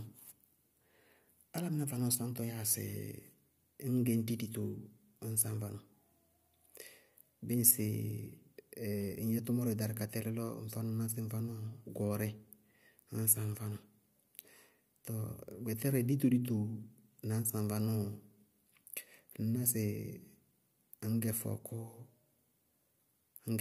Álámɩná vanɔɔ sañtɔ yáa sɩ ñ ŋñ gɛ ñ dí dito, ññ saŋ vanɔɔ. Bíɩ ŋsɩ ɛŋyɛ tʋmʋrɛ darɩ ka tɛlɩ lɔ ŋná sɩ ŋ vanɔɔ gɔɔríɩ, ññ saŋ ŋ vanɔɔ, tɔɔ gbɛtɛrɛ dito dito na ñ saŋ ŋ vanɔɔ, ŋñná sɩ ŋñ gɛ fɔɔkɔ, ñ